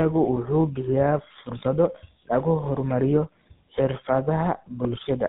wuxuu bixiyaa fursado lagu horumariyo xirfadaha bulshada.